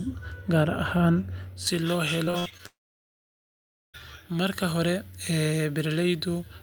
gaar ah si loo helo Marka hore, beeraleydu waa